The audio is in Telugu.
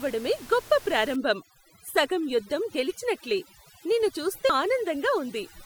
అనుకోవడమే గొప్ప ప్రారంభం. సగం యుద్ధం గెలిచినట్లే, నిన్ను చూస్తే ఆనందంగా ఉంది.